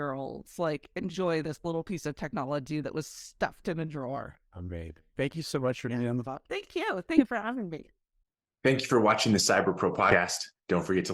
year olds like enjoy this little piece of technology that was stuffed in a drawer. Amazing! Thank you so much for being on the podcast. Thank you. Thank you for having me. Thank you for watching the Cyber Pro podcast. Don't forget to